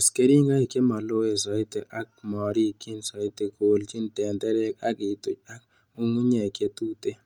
Was keringoik chemoloen soiti ako morikyin soiti, Kolchin tenderek ak ituch ak ng'ung'unyek chetuten.